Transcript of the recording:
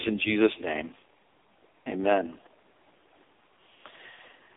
in Jesus' name. Amen.